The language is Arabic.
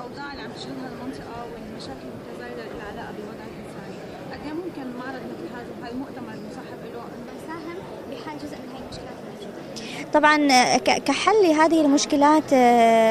بحل جزء من هاي المشكلات طبعا آه، كحل لهذه المشكلات آه،